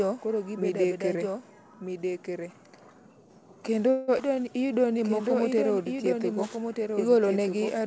koro gibedo abeda jomidekre. Kendo iyudo ni moko moter eod thiethdo, igolo negi